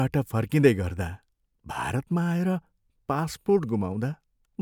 फर्किँदै गर्दा भारतमा आएर पासपोर्ट गुमाउँदा